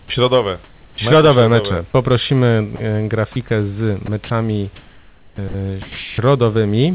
Środowe. mecze. Środowe. mecze. Poprosimy e, grafikę z meczami e, środowymi.